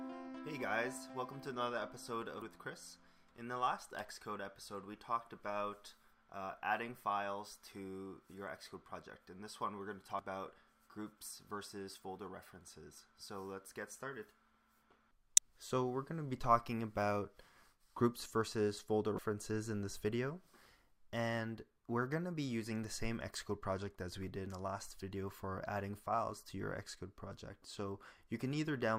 welcome to another episode of with Chris. In the last Xcode episode, we talked about uh, adding files to your Xcode project. In this one, we're going to talk about groups versus folder references. So let's get started. So we're going to be talking about groups versus folder references in this video. And we're going to be using the same Xcode project as we did the last video for adding files to your Xcode project. So you can either download